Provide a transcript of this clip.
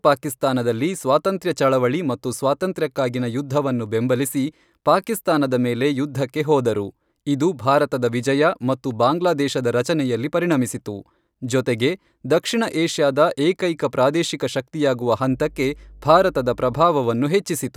ಪಾಕಿಸ್ತಾನದಲ್ಲಿ ಸ್ವಾತಂತ್ರ್ಯ ಚಳವಳಿ ಮತ್ತು ಸ್ವಾತಂತ್ರ್ಯಕ್ಕಾಗಿನ ಯುದ್ಧವನ್ನು ಬೆಂಬಲಿಸಿ ಪಾಕಿಸ್ತಾನದ ಮೇಲೆ ಯುದ್ಧಕ್ಕೆ ಹೋದರು, ಇದು ಭಾರತದ ವಿಜಯ ಮತ್ತು ಬಾಂಗ್ಲಾದೇಶದ ರಚನೆಯಲ್ಲಿ ಪರಿಣಮಿಸಿತು, ಜೊತೆಗೆ, ದಕ್ಷಿಣ ಏಷ್ಯಾದ ಏಕೈಕ ಪ್ರಾದೇಶಿಕ ಶಕ್ತಿಯಾಗುವ ಹಂತಕ್ಕೆ ಭಾರತದ ಪ್ರಭಾವವನ್ನು ಹೆಚ್ಚಿಸಿತು.